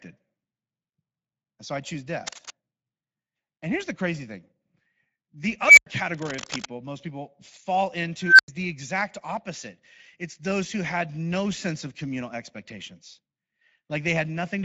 And so I choose death. And here's the crazy thing the other category of people most people fall into is the exact opposite it's those who had no sense of communal expectations. Like they had nothing